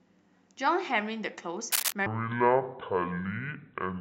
John Henry Duclos Murali Pillai and